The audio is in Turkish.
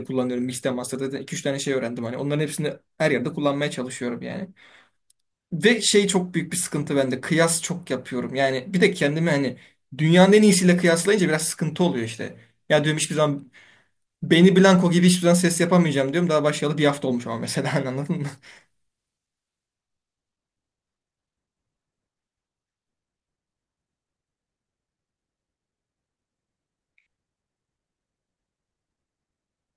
kullanıyorum. Mixed Master'da iki üç tane şey öğrendim hani. Onların hepsini her yerde kullanmaya çalışıyorum yani. Ve şey çok büyük bir sıkıntı bende. Kıyas çok yapıyorum. Yani bir de kendimi hani dünyanın en iyisiyle kıyaslayınca biraz sıkıntı oluyor işte. Ya diyorum hiçbir zaman Benny Blanco gibi hiçbir zaman ses yapamayacağım diyorum. Daha başlayalı bir hafta olmuş ama mesela anladın mı?